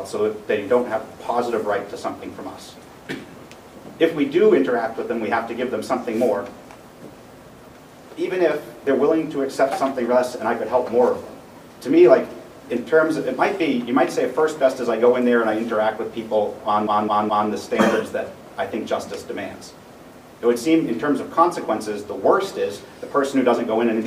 so that they don't have positive right to something from us. If we do interact with them, we have to give them something more, even if they're willing to accept something less and I could help more of them. To me, like, in terms of, it might be, you might say first best is I go in there and I interact with people on the standards that I think justice demands. It would seem, in terms of consequences, the worst is the person who doesn't go in and